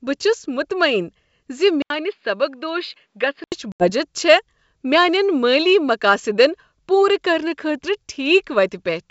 بہٕ چھس مطععن ز میٛانہ سبکدوش گژھنٕچ بچت چھےٚ میانٮ۪ن مٲلی مقٲصِدن پورٕ کرنہٕ خٲطرٕ ٹھیک وتِہ پٮ۪ٹھ۔